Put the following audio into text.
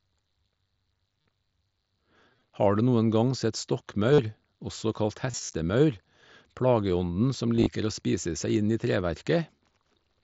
Har du noen gang sett stokkmaur, også kalt hestemaur, plageånden som liker å spise seg inn i treverket?